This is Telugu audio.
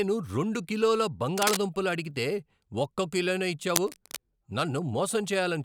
నేనురెండు కిలోల బంగాళదుంపలు అడిగితే, ఒక్క కిలోనే ఇచ్చావు! నన్ను మోసం చేయాలని